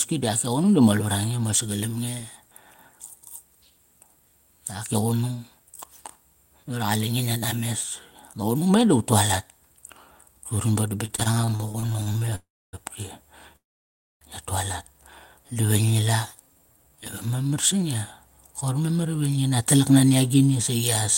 mosngi di ak e qunung di mol vra nge, mol sa galam nge. Ak e qunung, memar i qale nge ngiat names ma qunung me di ut tualat, urin bodam bat yanga ma qunung me qopki. Ngia tualat, dive ngi la, diva mamar sange. Koir memar iva ngi na talak nani agini saqias.